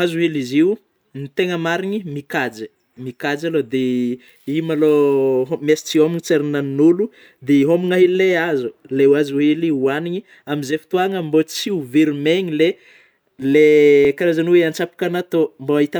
mahazo hely izy io, ny tena marigny mikajy mikajy aloha dia io malô mety tsy homagna tsy ary nohagnin'ôlô dia homagna an'igny le azo; ilay ho azo hely io hohanigny amin'izay fotoagna mba tsy ho very maina le le karazagny oe an-tsapaka natao mbo ahitana